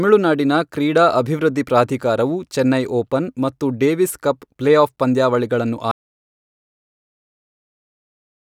ತಮಿಳುನಾಡಿನ ಕ್ರೀಡಾ ಅಭಿವೃದ್ಧಿ ಪ್ರಾಧಿಕಾರವು, ಚೆನ್ನೈ ಓಪನ್ ಮತ್ತು ಡೇವಿಸ್ ಕಪ್ ಪ್ಲೇ ಆಫ್ ಪಂದ್ಯಾವಳಿಗಳನ್ನು ಕ್ರೀಡಾಂಗಣವನ್ನು